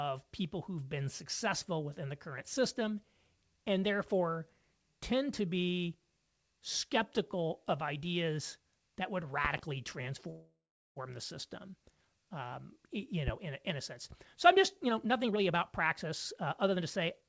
of people who've been successful within the current system and therefore tend to be skeptical of ideas that would radically transform the system, um, you know, in a, in a sense. So I'm just, you know, nothing really about Praxis uh, other than to say